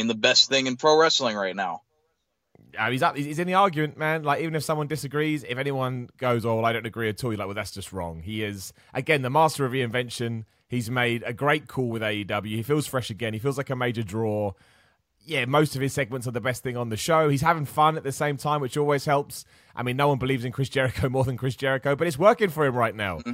the best thing in pro wrestling right now uh, he's up. He's in the argument, man. Like even if someone disagrees, if anyone goes, "Oh, well, I don't agree at all," you're like, "Well, that's just wrong." He is again the master of reinvention. He's made a great call with AEW. He feels fresh again. He feels like a major draw. Yeah, most of his segments are the best thing on the show. He's having fun at the same time, which always helps. I mean, no one believes in Chris Jericho more than Chris Jericho, but it's working for him right now. Mm-hmm.